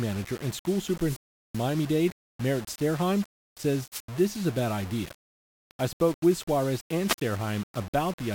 manager, and school superintendent Miami Dade, Merrett Stierheim, says this is a bad idea. I spoke with Suarez and Sterheim about the